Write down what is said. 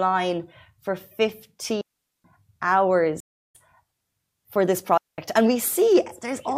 line for 15 hours for this project. And we see there's all